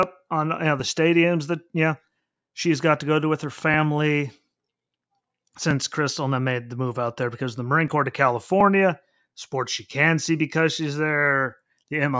up on you know, the stadiums that yeah she's got to go to with her family since Crystal and made the move out there because the Marine Corps to California, sports she can see because she's there, the